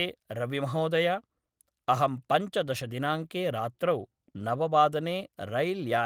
रविमहोदय अहं पञ्चदशदिनाङ्के रात्रौ नववादने रैल्यानेन